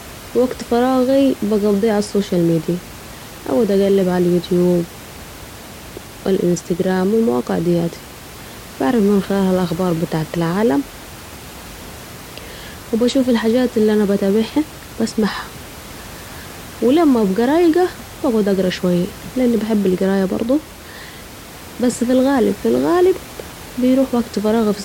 قت فراغي بقضيه علي السوشيال ميديا أقعد اقلب علي اليوتيوب و الانستجرام المواقع دياتي، بعرف من خلالها الاخبار بتاعت العالمو بشوف الحجات الي أنا بتابعها بسمعها لما أبقي رايقه بقعد اقري شوية ، لاني بحب القرايه بردوا بس في الغالب في الغالب بيروح وقت فراغي في